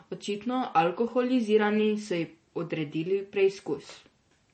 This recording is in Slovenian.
Očitno alkoholizirani so ji odredili preizkus.